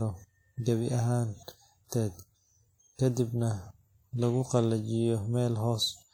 gabi ahaanteed, kadibna lagu qallajiyo meel hoos